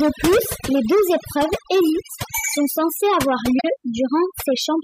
De plus, les deux épreuves élites sont censées avoir lieu durant ces